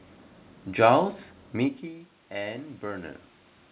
Jiles Micky and Burnell